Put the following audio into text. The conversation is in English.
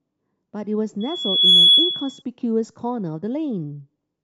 but it was nestled in an inconspicuous corner of the lane